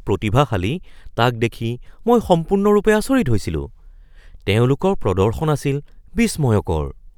প্ৰতিভাশালী তাক দেখি মই সম্পূৰ্ণৰূপে আচৰিত হৈছিলো। তেওঁলোকৰ প্ৰদৰ্শন আছিল বিস্ময়কৰ